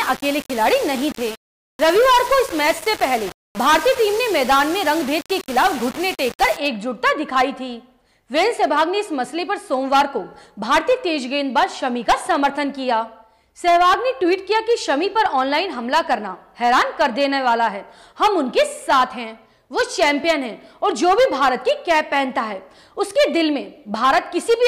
अकेले खिलाड़ी नहीं थे रविवार को इस मैच से पहले भारतीय टीम ने मैदान में रंगभेद के खिलाफ घुटने टेक कर एकजुटता दिखाई थी वीरेंद्र सहवाग ने इस मसले पर सोमवार को भारतीय तेज गेंदबाज शमी का समर्थन किया सहवाग ने ट्वीट किया कि शमी पर ऑनलाइन हमला करना हैरान कर देने वाला है हम उनके साथ हैं वो चैंपियन है और जो भी भारत की कैप पहनता है उसके दिल में भारत किसी भी